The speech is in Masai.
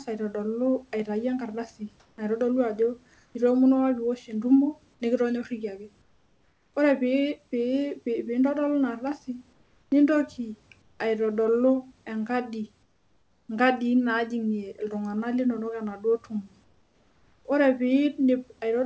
aitodolu aitayu enkardasi naitodolu ajo itoomonuo apa piosh entumo nikitonyorikiaki . Ore pi pi pi pintodolu inardasi nintoki aitodolu enkadi , inkadii najingie iltunganak linonok enaduo tumo .Ore piindip aitodolu